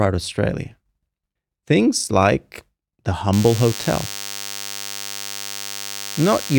Australia. Things like the Humble Hotel. Not